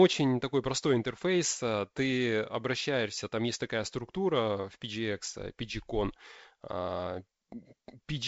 очень такой простой интерфейс, ты обращаешься, там есть такая структура в PGX, PGCon, PG